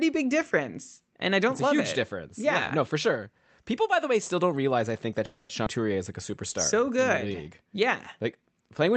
big difference, and I don't it's love a huge it. difference. Yeah. yeah, no, for sure. People, by the way, still don't realize. I think that Sean Couturier is like a superstar. So good. league. Yeah. Like playing with